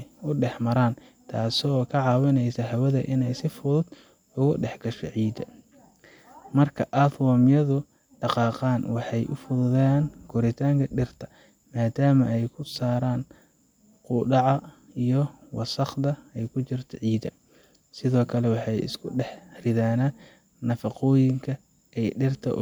dhex maraan, taasoo ka caawisa hawada inay si fudud ugu dhex gasho ciidda. Marka earthworm yadu dhaqaaqaan, waxay u fududeeyaan koritaanka dhirta, maadaama ay ka saaraan qudhaca iyo wasakhda ku jirta ciidda. Sidoo kale, waxay isku dhex riddaan nafaqooyinka si ay dhirta